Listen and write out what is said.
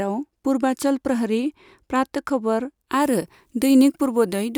पुर्वांचल प्रहरी, प्रातः खबर आरो दैनिक पुर्वोदय